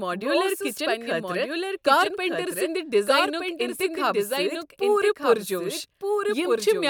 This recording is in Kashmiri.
بہٕ اوسُس پننہ ماڈیولر کچن خٲطرٕ کارپینٹر سٕندۍ ڈیزائنک انتخابہ سۭتۍ پورٕ پرجوش۔ یم چھ